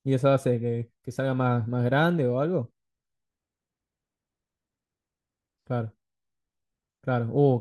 Y eso hace que, que salga más, más grande o algo. Claro. Claro, uh,